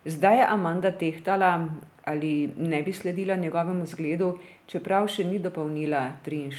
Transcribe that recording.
Zdaj je Amanda tehtala, ali ne bi sledila njegovemu zgledu, čeprav še ni dopolnila